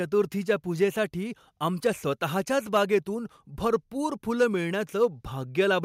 चतुर्थीच्या पूजेसाठी आमच्या स्वतःच्याच बागेतून भरपूर फुलं मिळण्याचं भाग्य लाभलं